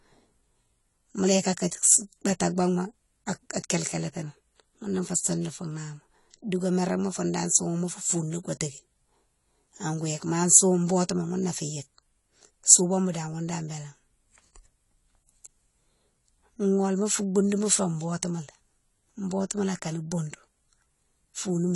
mola yike akne sike béti an baghma, a kélékélétini younné fé sounna fou nama. Dougaméréma founne dane soughouma fou founa wo tékine an wéke, ma soughoune, botima younné fou yike, soubouma dane ghounne dane bélé. Gholma fou boudouma fé botimalé, botima lé ikane boudou, founou